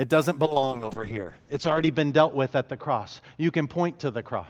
It doesn't belong over here. It's already been dealt with at the cross. You can point to the cross.